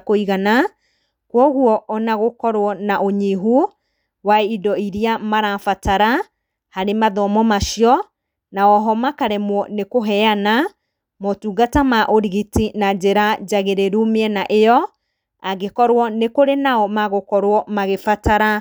kuigana, koguo ona gũkorwo na ũnyihu wa indo irĩa marabatara harĩ mathomo macio na oho makaremwo nĩ kũheyana motungata ma ũrigiti na njĩra njagĩrĩru mĩena ĩyo angĩkorwo nĩ kũrĩ nao magũkorwo magĩbatara